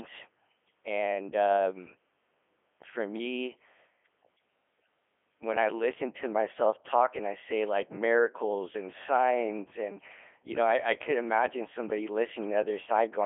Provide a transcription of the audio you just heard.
and um, for me, when I listen to myself talk and I say like miracles and signs and you know, I, I could imagine somebody listening the other side